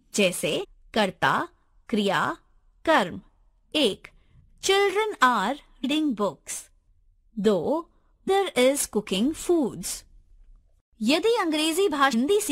जैसे कर्ता क्रिया कर्म एक Children are reading books, though mother is cooking foods. यदि अंग्रेजी भाषी हिंदी